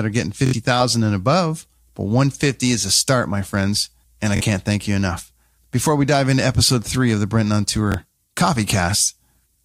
are getting 50,000 and above, but 150 is a start, my friends, and I can't thank you enough. Before we dive into episode three of the Brenton on Tour Coffee Cast,